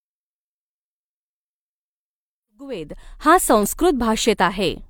जगातील सर्वांत प्राचीन ग्रंथ ऋवेद हा संस्कृत भाषेत आहे.